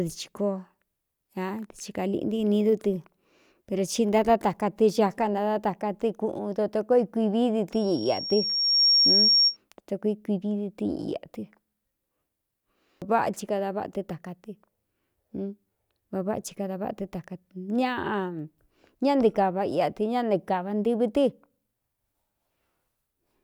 dɨ chīkoo ña tɨ hi kaliꞌntɨ inidú tɨ pero tí ntadátaka tɨ xaká nadá taka tɨ kuꞌuun ndoto koo ikuiví di tɨ́ñɨ iꞌa tɨ ata koo ikuivi di ɨñɨ ia tɨ a váꞌa chi kada váꞌa tɨ taka tɨ va váꞌa chi kada váꞌa tɨ takaɨ ña ñáꞌ nte kāva iꞌa tɨ̄ ñá ne kāva ntɨvɨ tɨ.